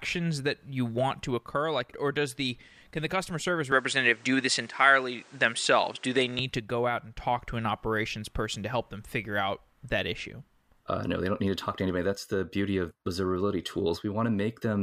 that you want to occur, like, or does the can the customer service representative do this entirely themselves? Do they need to go out and talk to an operations person to help them figure out that issue? Uh, no, they don't need to talk to anybody. That's the beauty of observability tools. We want to make them